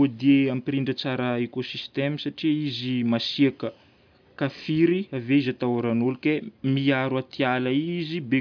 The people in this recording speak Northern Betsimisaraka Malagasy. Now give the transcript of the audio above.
amboadia hampirindra tsara ekôsistema satria izy masiaka. Kafiry. Ave izy atahôran'olo ke miaro aty ala io izy